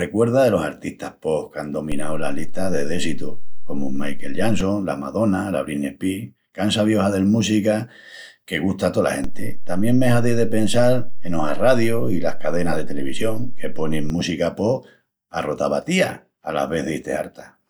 recuerda delos artistas pop qu'án dominau las listas de déssitus, comu'l Michael Jackson, la Madonna i la Britney Spears, qu'án sabíu hazel música que gusta a tola genti. Tamién me hazi de pensal enos arradius i las cadenas de televisión que ponin música pop a rotabatía. Alas vezis te harta.